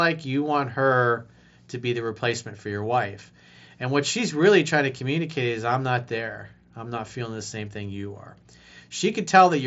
like you want her to be the replacement for your wife. And what she's really trying to communicate is I'm not there. I'm not feeling the same thing you are. She could tell that you're